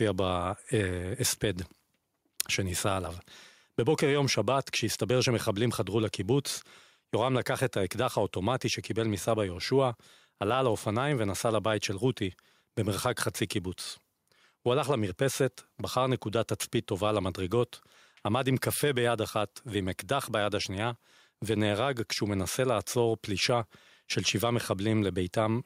בהספד אה, שנישא עליו. בבוקר יום שבת, כשהסתבר שמחבלים חדרו לקיבוץ, יורם לקח את האקדח האוטומטי שקיבל מסבא יהושע, עלה על האופניים ונסע לבית של רותי, במרחק חצי קיבוץ. הוא הלך למרפסת, בחר נקודת תצפית טובה למדרגות, עמד עם קפה ביד אחת ועם אקדח ביד השנייה, ונהרג כשהוא מנסה לעצור פלישה של שבעה מחבלים לביתם